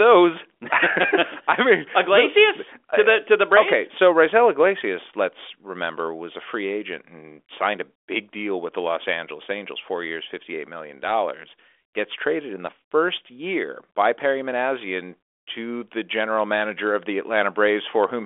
those. I mean, Iglesias the, to the to the Braves. Okay, so Raisel Iglesias, let's remember, was a free agent and signed a big deal with the Los Angeles Angels, four years, fifty-eight million dollars. Gets traded in the first year by Perry Minasian to the general manager of the Atlanta Braves, for whom